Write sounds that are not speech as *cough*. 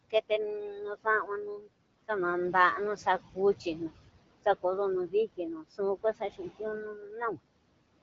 Naketenu da'anguanu, xa nan da'ano xa kutyinu, xa kodono di kini, nxu ku nxu xentiunu nangua. *hesitation*